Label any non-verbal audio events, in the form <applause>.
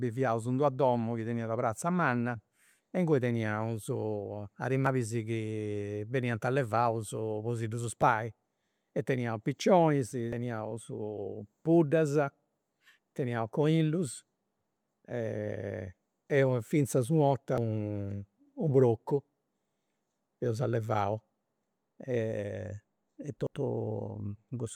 biviaus in d'una domu chi teniat una pratza manna e inguni teniaus animalis chi beniant allevaus po si ddus papai, e teniaus piccionis, teniaus puddas, teniaus conillus, <hesitation> e finzas u' 'orta u' procu eus allevau. E totu cussu